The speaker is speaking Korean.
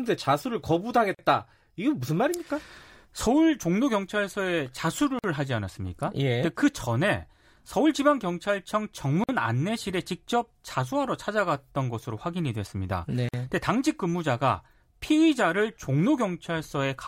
했는데 자수를 거부당했다. 이거 무슨 말입니까? 서울 종로경찰서에 자수를 하지 않았습니까? 예. 근데 그 전에 서울지방경찰청 정문 안내실에 직접 자수하러 찾아갔던 것으로 확인이 됐습니다. 네. 근데 당직 근무자가 피의자를 종로경찰서에